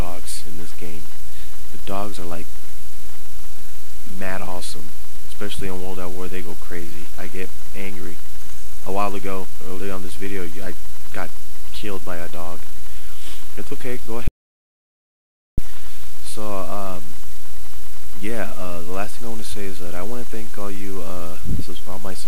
especially on World at War, they go crazy. I get angry. A while ago, early on this video, I got killed by a dog. It's okay, go ahead, So, um, yeah, uh, the last thing I want to say is that I want to thank all you, uh, all my